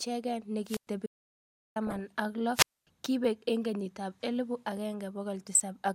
ichegei ne tebi taman ak lo kibeek eng kenyit ab elibu agenge bogol tisap ak